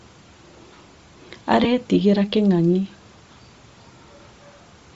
aretigĩra kĩng'ang'i